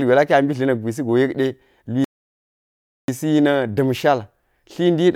llgwe ɗe laki a mbitli nvk gwesi jo yek ɗe lwisi yi na̱ da̱nshal tlindi yi